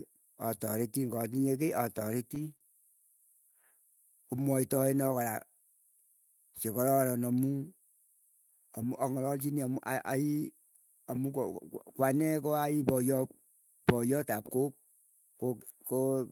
atareti ng'atinye kiy atareti, komwaitaena koya chekororon amu ang'alalchini amu a- a aii amu ko- ko- ko kwane ko aii poyop poyot ap kok, kok ko